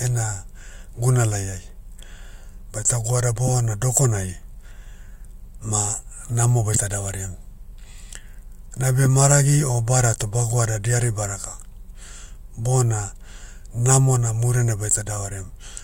ena, gunalaiai. Baita goada bona dokonai, ma, namo baita davariam. Nabe maragi o bada toh ba goada diari baraka, bona, namo na murina baita davariam,